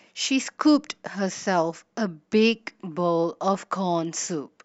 she scooped herself a big bowl of corn soup